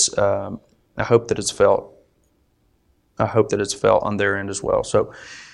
um, I hope that it's felt. I hope that it's felt on their end as well. So.